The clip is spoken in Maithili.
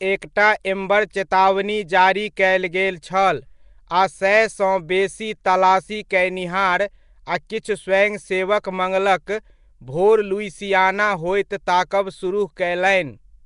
एकटा एम्बर चेतावनी जारी कयल गेल छल, आ सएसँ बेसी तलाशी कयनिहार आ किछु स्वयंसेवक मङ्गलक भोर लुइसियाना होइत ताकब सुरुह कयलनि।